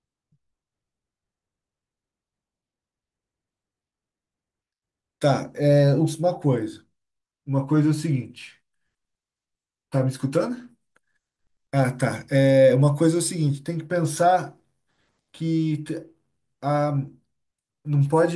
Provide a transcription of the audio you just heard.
tá. É uma coisa. Uma coisa é o seguinte. Tá me escutando? Ah, tá. É, uma coisa é o seguinte, tem que pensar que te- a, Não pode,